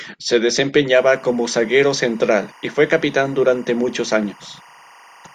Se desempeñaba como zaguero central y fue capitán durante muchos años.